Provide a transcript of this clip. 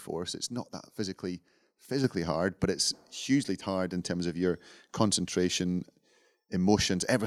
downforce, it's not that physically physically hard, but it's hugely hard in terms of your concentration, emotions, everything.